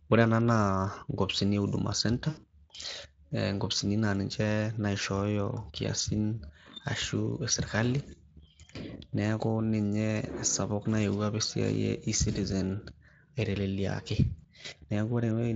Ore ena naa nkopisini e huduma center nkopisini naa ninche naishooyo nkiasin ashu sirkali. Niaku ninye esapuk nayewuo apik esiai e e-citizen aiteleliaki. Niaku ore ewueji